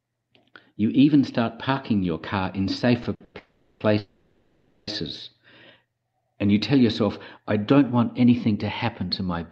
You even start parking your car in safer places. And you tell yourself, I don't want anything to happen to my